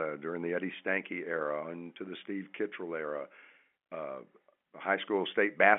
during the Eddie Stanky era, into the Steve Kittrell era. Uh, high school state